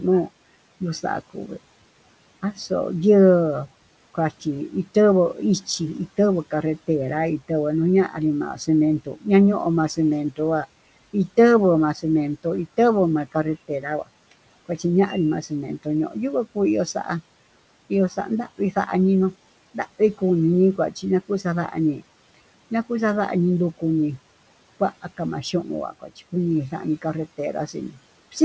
no'ó yuu xakuvé, axo'o yo'o kuachí itovó ichí itovo carretera y itovo noñatí manxenentoña ño'o maxenetoña nonraí mandenentoña ño'o ma'a nru'a itovo ma'a xenetoí itovó ma'a carretera va'a kuchiñani ma'a cementó ño'o yuu kuii uaxa'a yuxa nravii xa'a ninó ndavini kunini kuachí nakuxadañí, ñakuxadañi ndukuñí kuá kaxhuñió ha kuchi kuñii kañii carretera xhín xhikani